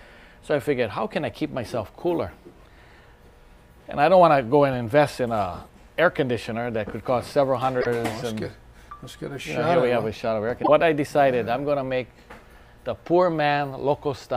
So I figured, how can I keep myself cooler? And I don't want to go and invest in a air conditioner that could cost several hundred Oh, let's, and, get, let's get a shot. Know, here we have a shot of air what I decided, I'm going to make the poor man local